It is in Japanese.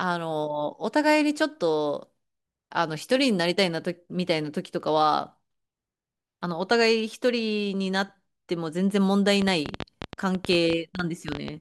あの、お互いにちょっと、あの、一人になりたいなと、みたいな時とかは、あの、お互い一人になっても全然問題ない関係なんですよね。